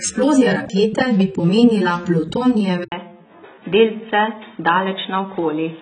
Eksplozija rakete bi pomenila plutonijeve delce daleč naokoli.